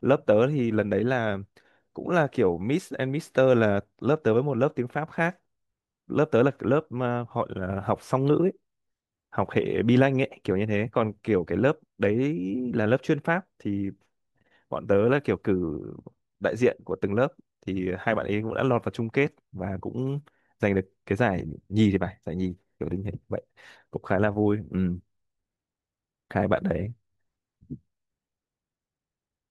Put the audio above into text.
lớp tớ thì lần đấy là cũng là kiểu Miss and Mister là lớp tớ với một lớp tiếng Pháp khác lớp tớ là lớp mà họ là học song ngữ ấy, học hệ bi lanh ấy kiểu như thế còn kiểu cái lớp đấy là lớp chuyên Pháp thì bọn tớ là kiểu cử đại diện của từng lớp thì hai bạn ấy cũng đã lọt vào chung kết và cũng giành được cái giải nhì thì phải giải nhì kiểu như thế vậy cũng khá là vui ừ, hai bạn đấy